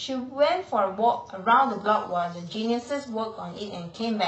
she went for a walk around the block while the Geniuses worked on it and came